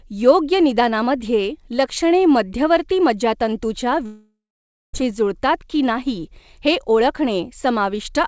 योग्य निदानामध्ये लक्षणे मध्यवर्ती मज्जातंतूच्या जुळतात की नाही हे ओळखणे समाविष्ट